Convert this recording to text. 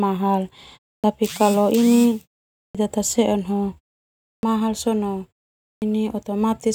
mahal tapi kalau ini ita taseo sona mahal sona ini otomatis